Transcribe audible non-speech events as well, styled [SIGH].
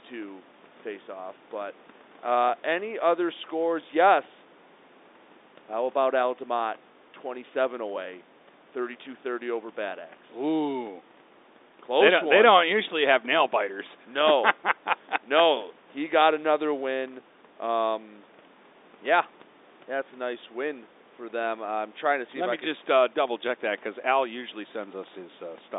two face off. But uh, any other scores? Yes. How about Altamont, 27 away, 32 30 over Bad Axe? Ooh. Close they don't, one. They don't usually have nail biters. No. [LAUGHS] no. He got another win. Um, yeah. Yeah, a nice win for them. I'm trying to see Let me can, just uh, double check that because Al usually sends us his uh,